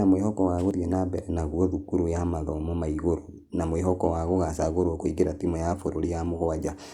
mwĩhoko wa gũthie na mbere naguo thukuru ya mathomo ma igũrũ na mwĩhoko wa gũcagorwo kũingĩra timũ ya bũrũri ya mũgwaja